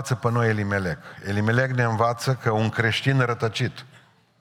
pe noi Elimelec? Elimelec ne învață că un creștin rătăcit